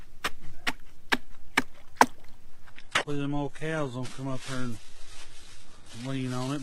Hopefully them old cows don't come up here and lean on it,